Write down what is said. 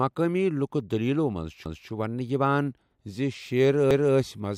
مقٲمی لوٗکہٕ دٔلیٖلَو منٛز چھُ وننہٕ یِوان زِ شیر ٲس